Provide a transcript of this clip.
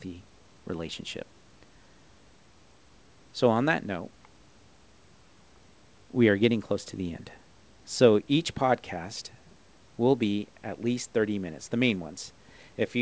healthy relationship? So, on that note, we are getting close to the end. So each podcast will be at least 30 minutes, the main ones. If you